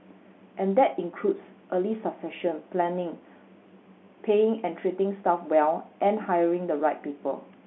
and that includes early succession planning paying and treating staff well and hiring the right people